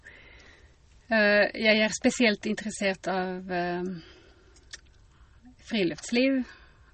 Jeg er spesielt interessert av friluftsliv